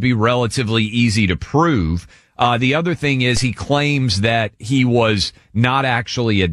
be relatively easy to prove. Uh, the other thing is he claims that he was not actually